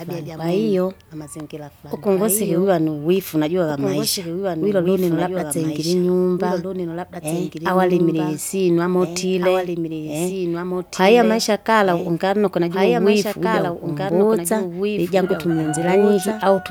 jamwene, amazingira flani kwahiyo ukungusiki wiwa nuwifuna juwa wamaisha, wilola ununo labda singiri inyumba eehe! au alimili isyinu anumotie, eehe! kwahiyo amaisha gala unganokwa najuve ifu wibea kukumbutsa